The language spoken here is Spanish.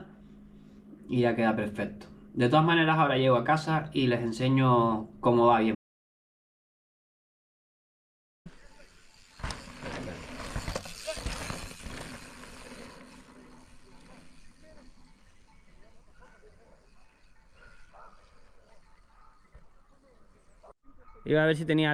Y ya queda perfecto. De todas maneras ahora llego a casa y les enseño cómo va bien Iba a ver si tenía